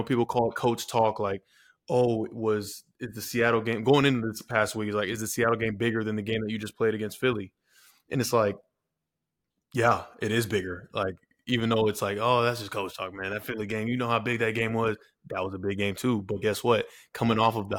people call it coach talk, like, oh, it was the Seattle game going into this past week, like, is the Seattle game bigger than the game that you just played against Philly? And it's like, yeah, it is bigger. Like, even though it's like, oh, that's just coach talk, man. That Philly game, you know how big that game was. That was a big game too. But guess what? Coming off of the